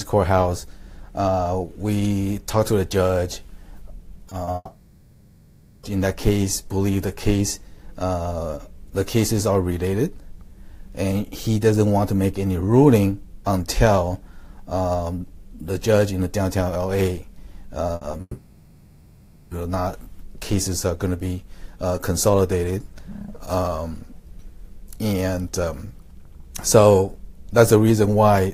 courthouse. Uh, we talked to the judge. Um, in that case believed the case uh, the cases are related, and he doesn't want to make any ruling until um, the judge in the downtown LA uh, or not cases are going to be uh, consolidated, um, and um, so that's the reason why